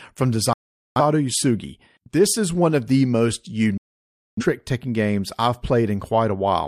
from designer Masato Uesugi. This is one of the most unique trick taking games I've played in quite a while.